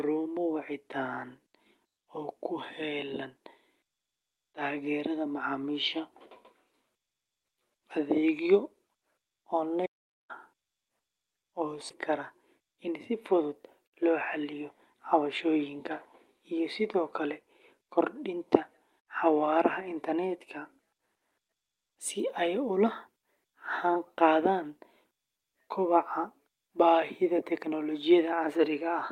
xarumo wacitaan oo u heellan taageerada macaamiisha, adeegyo online oo kara in si fudud loo xalliyo cabashooyinka, iyo sidoo kale kordhinta xawaaraha internetka si ay ula jaanqaadaan kobaca baahida tignoolajiyada casriga ah.